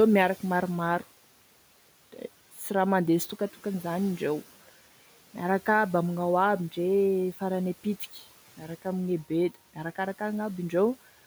miaraky maromaro da sy raha mandeha sitokatokagny zany indreo miaraky aby amignao aby ndre e farany e pitiky miaraky amigne be da miarakaraky agny aby indreo